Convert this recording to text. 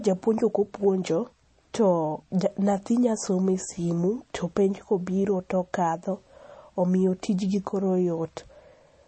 japuonj ok opuonjo to nyathi nyasomo e simu, to penj kobiro tokadho, omiyo tijgi koro yot.